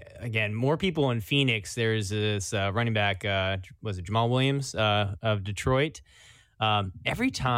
again, more people in Phoenix. There's this uh, running back. Uh, was it Jamaal Williams uh, of Detroit? Um, every time